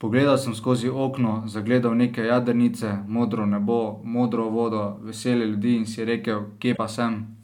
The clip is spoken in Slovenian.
Pogledal sem skozi okno, zagledal neke jadrnice, modro nebo, modro vodo, vesele ljudi in si rekel: 'Kje pa sem?